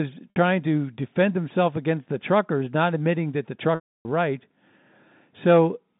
is trying to defend himself against the truckers, not admitting that the truckers right. So